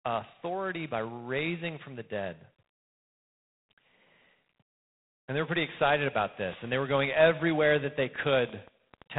authority by raising from the dead. And they were pretty excited about this, and they were going everywhere that they could